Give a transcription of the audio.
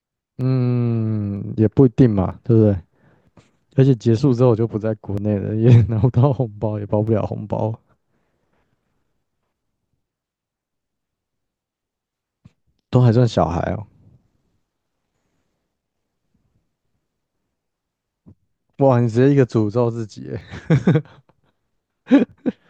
嗯，也不一定嘛，对不对？而且结束之后我就不在国内了，也 拿不到红包，也包不了红包，都还算小孩哦。哇，你直接一个诅咒自己耶